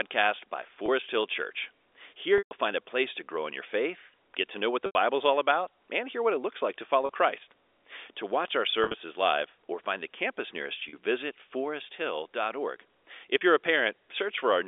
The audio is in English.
podcast by Forest Hill Church. Here find a place to grow in your faith, get to know what the Bible's all about, and hear what it looks like to follow Christ. To watch our services live or find the campus nearest you, visit foresthill.org. If you're a parent, search for our